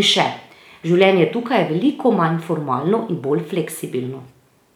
še: 'Življenje tukaj je veliko manj formalno in bolj fleksibilno.